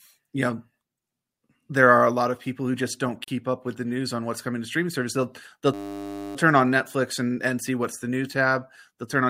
you know there are a lot of people who just don't keep up with the news on what's coming to streaming service. They'll they'll turn on Netflix and and see what's the new tab. They'll turn on